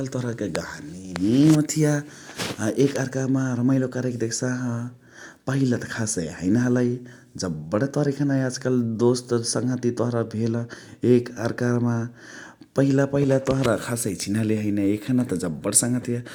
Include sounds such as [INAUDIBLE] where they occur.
तोहरा के जहाँनी ओथिया एकआर्का के मा रमाइलो करइ कि देख्साहा । पहिला त खासय हैने हलइ जब्बणा तोहरा यखना याज्कालु दोस्त सङ्हतिया त तोहरा भेल । [NOISE] एकआर्का मा [NOISE] पहिला पहिला त तोहरा खासय चिन्हले हैने यखना त जब्बणा सङ्हतिया